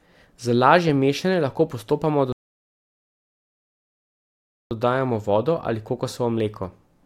Za lažje mešanje lahko postopoma dodajamo vodo ali kokosovo mleko.